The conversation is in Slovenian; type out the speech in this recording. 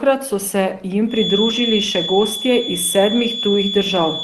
Tokrat so se jim pridružili še gostje iz sedmih tujih držav.